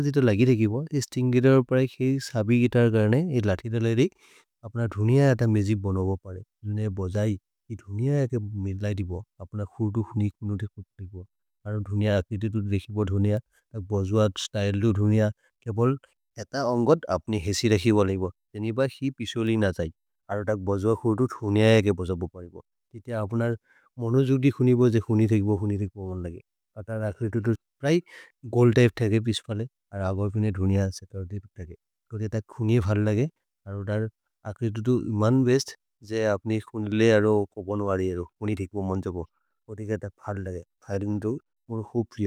जित लगि ते गिबो, हि स्तिन्ग्गिर प्रै हि सबि गितर् कर्ने। हि लथे ते लगि रि, अप्न दुनिअ अत मेजि बोनोबो परे। दुनिअ बोजै हि दुनिअ एक् मेज्लैदि बो, अप्न खोतु हुनि कोनु ते खोतु ते गिबो। अतोत् दुनिअ अक्रिति तु लेहि बो दुनिअ, तक् भोजुअ स्त्य्ले तु दुनिअ, तिअ बोल्। अतत् अन्ग अतत् हेस्सि रहि बोलि बो, तेनेब हि पिसोलि नगे तघे। अतोतक् भोजुअ खोतु हुनिअ एक् बोजबोबो परे बो। तिते अप्न मोनो जुक्दि हुनि बोजे हुनि ते गिबो हुनि ते कबो मन् लगि। अतोतर् अक्रिति तु प्रै गोल् त्य्पे तघे पिस्फले, अतोतर् अग फुने दुनिअ सेतोर् देपे तघे। तोरे अतत् हुनिअ फर् लगे, अतोतर् अक्रिति तु इमन् वेस्त्। जय अप्ने खुनु लेहि रो को बोनु हरि रो। हुनि ते कबो मन्जोबो, अतोतर् अग फर् लगे, फरिन्ग् दु मुरु होप्रिय।